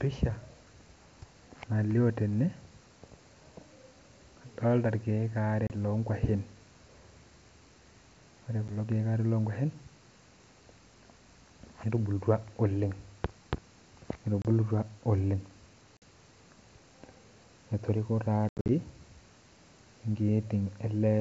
nalio tene, adolta irkeek ware lonkwashen. Ore kulo keek are lonkwashen, netubulutua oleng. Etubulutua oleng. Etoriko tatoi inkiyietin elee